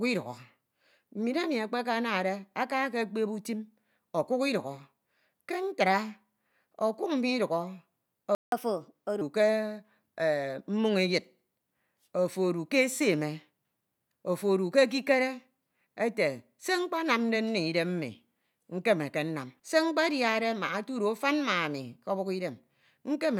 idukho̱. Mbin emi ekpeke amade aka ekepep utim ọkuk idukhọ. Ke ntra ọkuk midukhọ ofo edu ke mmoñ-eyed, ofo eduke eseme, ofo edu ke ekikere ete se mkpanamade nno idem mi, nkemeke nnam,. se mkpediade mbak etudo afan ma ami ke ọbuk idem nkemeke